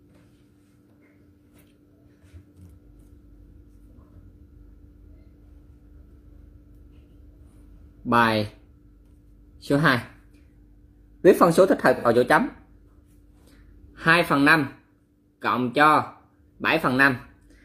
bài số 2 viết phân số thích hợp vào chỗ chấm 2 phần 5 cộng cho 7 phần 5